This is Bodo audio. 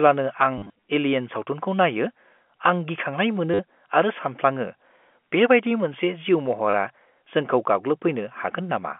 जेब्लानो आं "एलियेन" सावथुनखौ नायो, आं गिखांनाय मोनो आरो सानफ्लाङो बेबायदि मोनसे जिउ महरा जोंखौ गाग्लोबफैनो हागोन नामा?